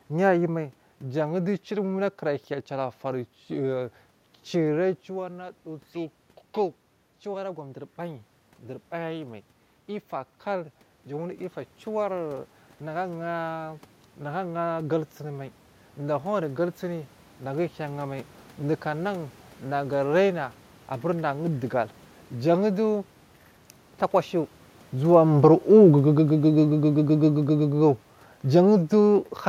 Yayomai jan du cidimomo kura hiya a cala lafori cideya ciwar na dutsu ku ciwar agu dur bayi dur bayi ayi mai ifa kal jan wanu ifa ciwa nagu akha akha galsinimai du a hurun galsini nagu uhiya ha mai duku ga nan nagu ga raina aburi nagun dugal jan du takwashwo zumwa buri u. u, guwo guwo gowo jan du ha